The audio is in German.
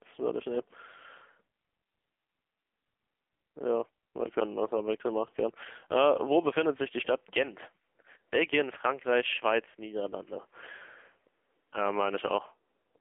das würde ich nehmen. Ja, wir können das abwechselnd machen können. Äh, wo befindet sich die Stadt Gent? Belgien, Frankreich, Schweiz, Niederlande. Ja, meine ich auch.